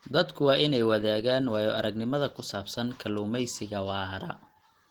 Dadku waa inay wadaagaan waayo-aragnimada ku saabsan kalluumeysiga waara.